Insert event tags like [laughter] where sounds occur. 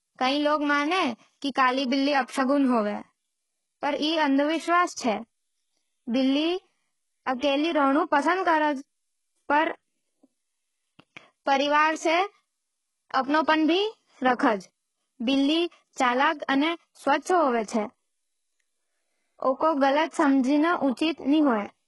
कई लोग माने की काली बिल्ली अपशगुन होवे, पर ई अंधविश्वास चे | बिल्ली अकेली रवणु को पसंद कर रहे। ओ परिवार से अपनों पन भी रखज| [hesitation] बिल्ली चालक व स्वच्छ होवे। ओक गलत समझनू सही नहीं होवे।